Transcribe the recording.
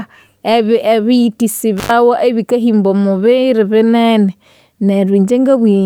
ebi- ebikayithayisibawa ebikahimba omubiri binene. Neryo inje ngabugha